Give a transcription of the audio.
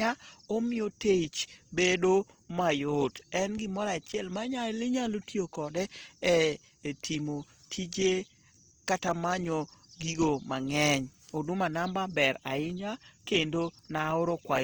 omiyo tich bedo mayot en gimoro achiel minyalo tiyo kode e timo tije kata manyo gigo mang'eny. Huduma namba ber ahinya kendo naoro kwayo